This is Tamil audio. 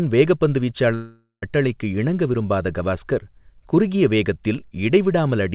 வேகப்பந்து வீச்சாளர்களின் கட்டளைக்கு இணங்க விரும்பாத கவாஸ்கர், குறுகிய வேகத்தில் இடைவிடாமல்